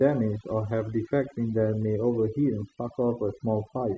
damaged or have defects in them may overheat and spark off a small fire